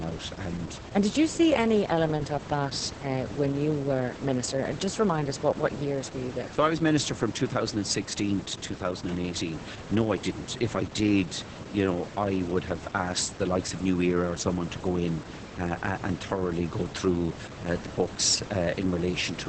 out. And and did you see any element of that uh, when you were minister? And just remind us what what years were you there? So I was minister from 2016 to 2018. No, I didn't. If I did, you know, I would have asked the likes of New Era or someone to go in uh, and thoroughly go through uh, the books uh, in relation to